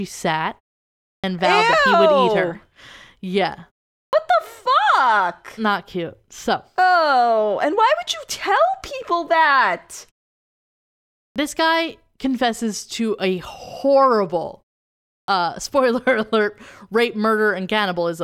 sat and vowed Ew. that he would eat her. Yeah. What the fuck? Not cute. So. Oh, and why would you tell people that? This guy confesses to a horrible uh spoiler alert rape murder and cannibalism